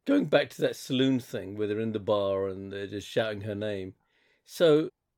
going back to that saloon thing where they're in the bar and they're just shouting her name. So